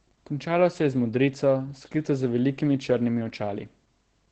Končalo se je z modrico, skrito za velikimi črnimi očali.